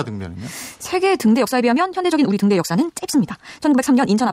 등대는요? 세계 등대 역사에 비하면 현대 현대적인 우리 등대 역사는 짧습니다. 1903년 인천